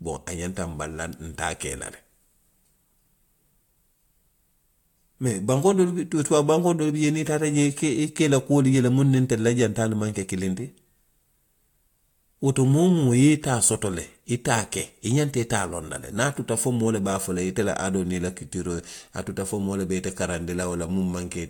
boŋ, a ňanta nbali la ntaa ke la le. Mee bankoo doolu, tubaabu bankoo doolu bi, niŋ i taata jee, i ka i, i ka i la kuolu je le muŋ niŋ ntelu jaŋ taalu maŋ ke kiliŋ ti. Woto moo woo moo i ye i taa soto le. i taa ke, i xanta i taa loŋ na le. Niŋ a tuta fo moo le be a fo i ye ite la aadoo niŋ i la kilitiiroo, a tuta fo moo le be ite karanndi la wo la muŋ maŋ ke